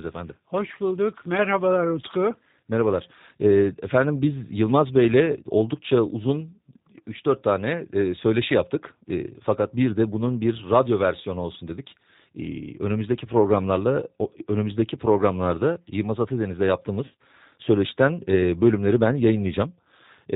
efendim. Hoş bulduk. Merhabalar Utku. Merhabalar. Ee, efendim biz Yılmaz Bey'le oldukça uzun 3-4 tane e, söyleşi yaptık. E, fakat bir de bunun bir radyo versiyonu olsun dedik. E, önümüzdeki programlarla o, önümüzdeki programlarda Yılmaz Atadeniz'le yaptığımız söyleşiden e, bölümleri ben yayınlayacağım.